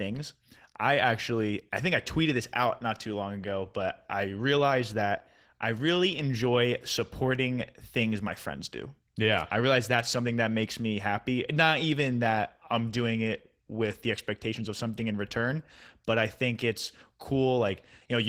things. I actually, I think I tweeted this out not too long ago, but I realized that I really enjoy supporting things my friends do. Yeah. I realize that's something that makes me happy. Not even that I'm doing it with the expectations of something in return, but I think it's cool. Like, you know, you